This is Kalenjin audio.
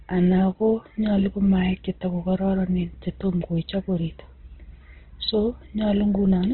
anan ko maik chetokororonen chetomkowechok oriit. So nyolu ngunon